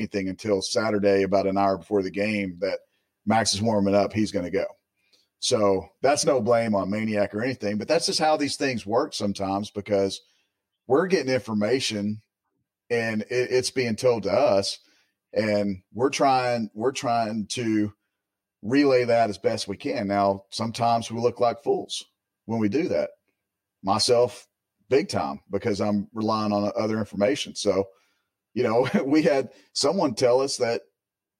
anything until Saturday, about an hour before the game, that Max is warming up. He's going to go. So that's no blame on Maniac or anything, but that's just how these things work sometimes because we're getting information and it, it's being told to us and we're trying we're trying to relay that as best we can now sometimes we look like fools when we do that myself big time because I'm relying on other information. So, you know, we had someone tell us that